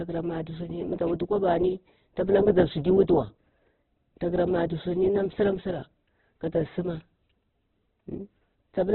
kakah mutak wutu kwabani tablah gadah sutiwututwa tarah mathu suni na nisira nsira kata sima